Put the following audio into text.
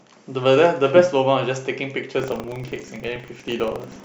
the but then the best lobang is just taking pictures of mooncakes and getting fifty dollars